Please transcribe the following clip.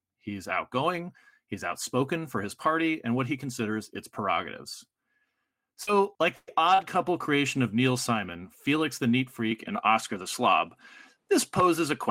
He's outgoing, he's outspoken for his party and what he considers its prerogatives. So, like the odd couple creation of Neil Simon, Felix the Neat Freak, and Oscar the Slob, this poses a question,